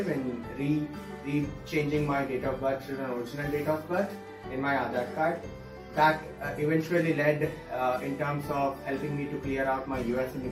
and re, re changing my date of birth to an original date of birth in my Aadhaar card. That uh, eventually led uh, in terms of helping me to clear out my US